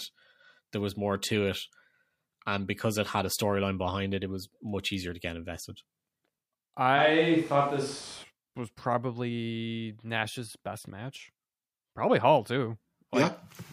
there was more to it, and because it had a storyline behind it, it was much easier to get invested. I thought this was probably Nash's best match, probably Hall too. Like, yeah,